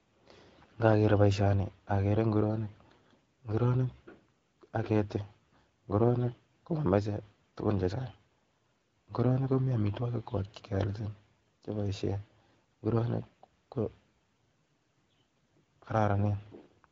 Ngager boisioni, agere nguronik. Nguronik, ageti. Nguronik, ko momoche tugun chechang'. Nguronik komi amitwogik kwaak che kealchin, che boisie. Nguronik ko kararanen.